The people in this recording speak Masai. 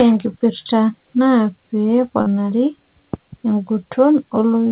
enkipirta na pee eponari eguton toloito